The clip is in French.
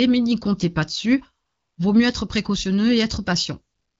mais n'y comptez pas dessus. Vaut mieux être précautionneux et être patient.